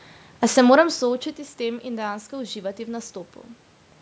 A se moram soočiti s tem in dejansko uživati v nastopu.